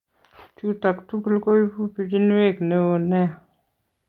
Chutok tugul koibu pichinwek neo nea